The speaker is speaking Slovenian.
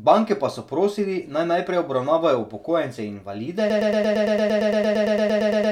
Banke pa so prosili, naj najprej obravnavajo upokojence in invalide, uslužbenka